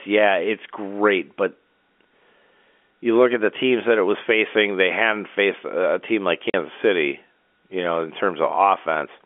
yeah, it's great, but you look at the teams that it was facing, they hadn't faced a, a team like Kansas City, you know, in terms of offense